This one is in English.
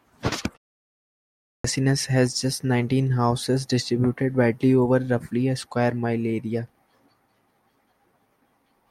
Clashnessie has just nineteen houses distributed widely over roughly a square mile area.